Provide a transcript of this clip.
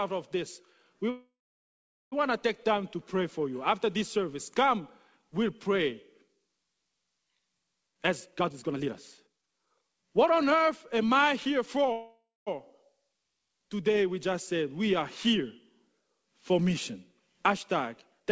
out of this. We want to take time to pray for you. After this service, come, we'll pray as God is going to lead us. What on earth am I here for? Today we just said we are here for mission. Hashtag